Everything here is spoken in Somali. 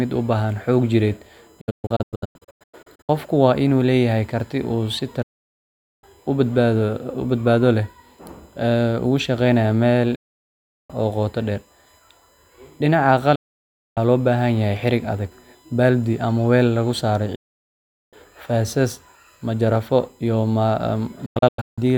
mid u baahan xoog jireed iyo dulqaad badan. Qofku waa inuu leeyahay karti uu si oo badbaado leh ugu shaqeeyo meel oo qoto dheer. Dhinaca qalabka, waxaa loo baahan yahay xadhig adag, baaldi ama weel lagu saaro ciidda faasas, majarafado, iyo nalal haddii